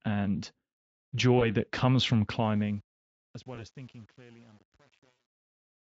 and joy that comes from climbing, as well as thinking clearly under pressure, managing